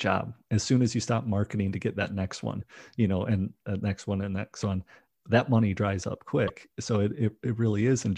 job as soon as you stop marketing to get that next one you know and that next one and next one that money dries up quick. So it, it, it really is. And